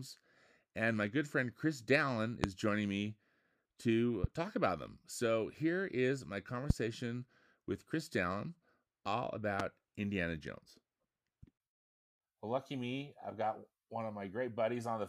And my good friend Chris Dallin is joining me to talk about them. So here is my conversation with Chris Dallin all about Indiana Jones. Well, lucky me, I've got one of my great buddies on the